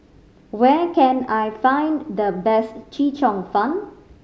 where can I find the best Chee Cheong Fun